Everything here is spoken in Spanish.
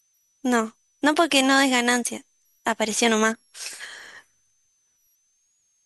No, no porque no es ganancia. Apareció nomás.